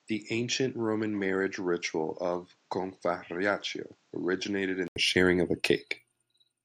The Ancient Roman marriage ritual of "confarreatio" originated in the sharing of a cake.